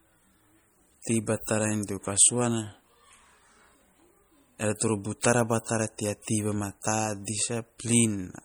tei batara en teo tei vamata, diseipline